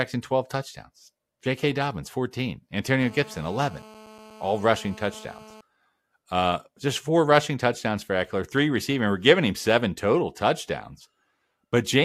12 touchdowns. J.K. Dobbins, 14. Antonio Gibson, 11. All rushing touchdowns. Uh, just four rushing touchdowns for Ekeler, three receiving. We're giving him seven total touchdowns. But